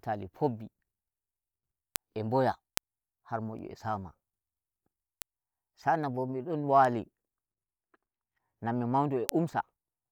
atali fobbi e mboya har moyu e sama, sa'an nan mi don wali, nammi maundu e umsa,